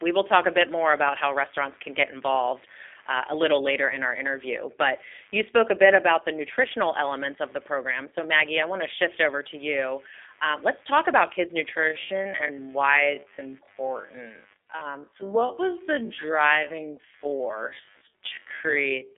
We will talk a bit more about how restaurants can get involved uh, a little later in our interview. But you spoke a bit about the nutritional elements of the program. So, Maggie, I want to shift over to you. Um, let's talk about kids' nutrition and why it's important. Um, so, what was the driving force to create